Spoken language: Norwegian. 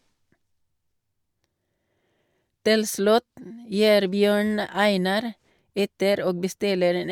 Til slutt gir Bjørn Einar etter og bestiller en